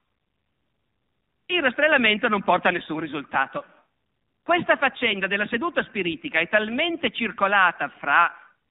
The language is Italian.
Il rastrellamento non porta a nessun risultato. Questa faccenda della seduta spiritica è talmente circolata fra